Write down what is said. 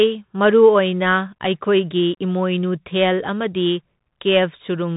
ꯃꯔꯨꯑꯣꯏꯅ ꯑꯩꯈꯣꯏꯒꯤ ꯏꯃꯣꯏꯅꯨ ꯊꯦꯜ ꯑꯃꯗꯤ ꯀꯦꯚ